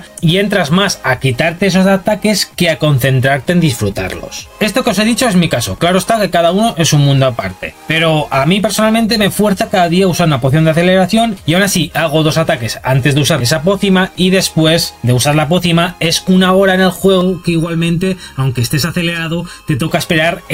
y entras más a quitarte esos ataques que a concentrarte en disfrutarlos. Esto que os he dicho es mi caso, claro está que cada uno es un mundo aparte, pero a mí personalmente me fuerza cada día usar una poción de aceleración y aún así hago dos ataques antes de usar esa pócima y después de usar la pócima es una hora en el juego que igualmente aunque estés acelerado te toca esperar